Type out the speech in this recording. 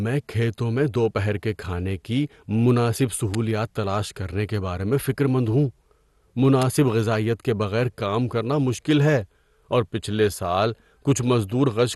‏میں کھیتوں میں دوپہر کے کھانے کی مناسب سہولیات تلاش کرنے کے بارے میں فکرمند ہوں۔ مناسب غذائیت کے بغیر کام کرنا مشکل ہے، اور پچھلے سال کچھ مزدور غش